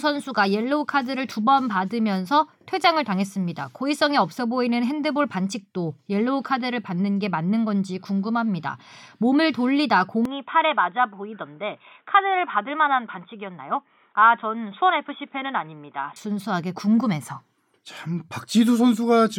선수가 옐로우 카드를 두 번 받으면서 퇴장을 당했습니다. 고의성이 없어 보이는 핸드볼 반칙도 옐로우 카드를 받는 게 맞는 건지 궁금합니다. 몸을 돌리다 공이 팔에 맞아 보이던데 카드를 받을 만한 반칙이었나요? 아, 전 수원FC 팬은 아닙니다. 순수하게 궁금해서. 참 박지수 선수가